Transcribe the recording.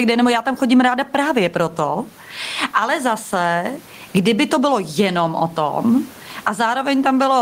jde, nebo já tam chodím ráda právě proto, ale zase, kdyby to bylo jenom o tom, a zároveň tam